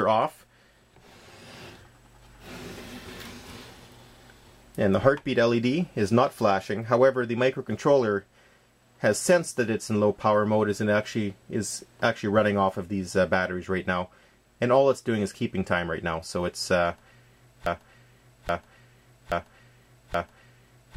are off. And the heartbeat LED is not flashing. However, the microcontroller has sensed that it's in low power mode is actually is actually running off of these uh, batteries right now. And all it's doing is keeping time right now. So it's uh,